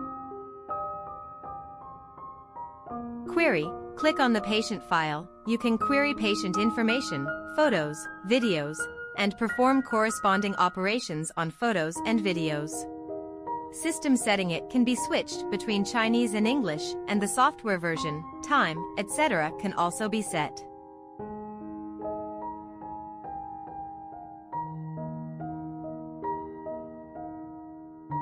Query, click on the patient file, you can query patient information, photos, videos, and perform corresponding operations on photos and videos. System setting it can be switched between Chinese and English and the software version, time, etc. can also be set.